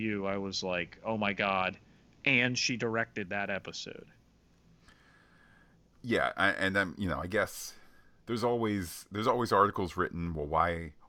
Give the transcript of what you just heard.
I was like, oh my God. And she directed that episode. Yeah. I, and then, you know, I guess there's always there's always articles written. Well, why